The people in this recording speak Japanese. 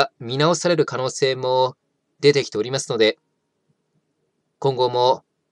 見直される可能性も出てきておりますので、今後も